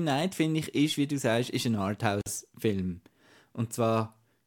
Knight, finde ich, ist, wie du sagst, ist ein Arthouse-Film. Und zwar